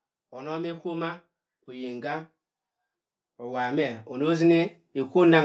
onoma eho maa oyinga owa me ono osini ehor ndaaaga ya